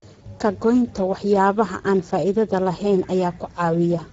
Ka-goynta waxyaabaha aan faa'iidada lahayn ayaa ku caawiya.